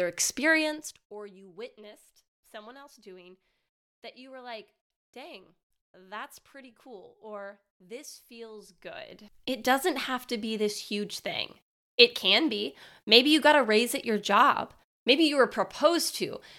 experienced or you witnessed someone else doing that you were like, dang, that's pretty cool, or this feels good? It doesn't have to be this huge thing. It can be. Maybe you got a raise at your job. Maybe you were proposed to.